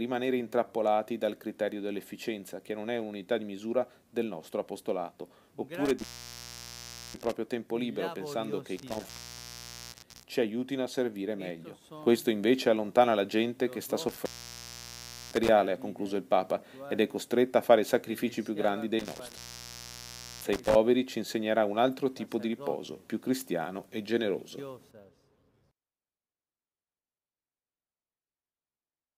rimanere intrappolati dal criterio dell'efficienza, che non è un'unità di misura del nostro apostolato, oppure proprio tempo libero, pensando che ci aiutino a servire meglio. Questo invece allontana la gente che sta materiale, ha concluso il Papa, ed è costretta a fare sacrifici più grandi dei poveri ci insegnerà un altro tipo di riposo, più cristiano e generoso.